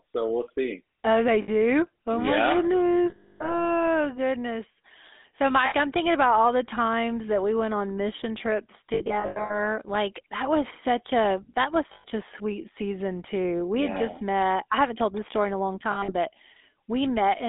so we'll see. Oh, they do? Oh, my yeah. goodness. Oh, goodness. So, Mike, I'm thinking about all the times that we went on mission trips together. Like that was such a that was such a sweet season too. We yeah. had just met. I haven't told this story in a long time, but we met in